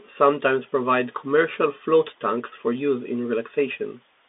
sometimes provide commercial float tanks for use in relaxation.